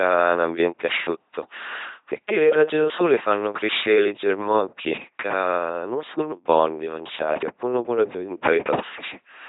a 'n ambienti asciuttu, picchì li raggi dû suli fannu crìsciri li germogghi, ca nun sunnu boni di manciari e ponnu puru addivintari tòssici.